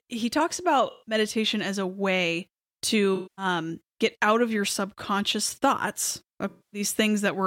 he talks about meditation as a way to um, get out of your subconscious thoughts, okay, these things that